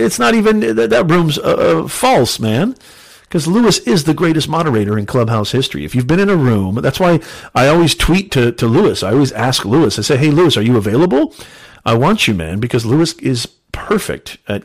it's not even that, that room's uh, uh false, man because Lewis is the greatest moderator in clubhouse history. If you've been in a room, that's why I always tweet to, to Lewis. I always ask Lewis, I say, hey, Lewis, are you available? I want you, man, because Lewis is perfect at